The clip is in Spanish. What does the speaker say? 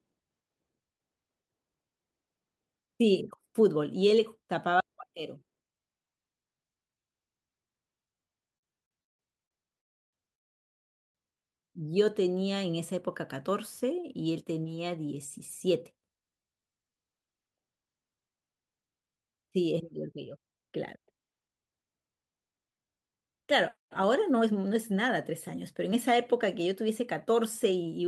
sí, fútbol. Y él tapaba portero. Yo tenía en esa época 14 y él tenía diecisiete Sí, es mayor que yo. Claro. Claro, ahora no es, no es nada tres años, pero en esa época que yo tuviese 14 y, y